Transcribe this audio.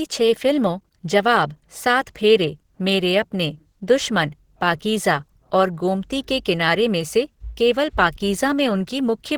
छह फिल्मों जवाब, सात फेरे, मेरे अपने, दुश्मन, पाकीज़ा और गोमती के किनारे में से केवल पाकीज़ा में उनकी मुख्य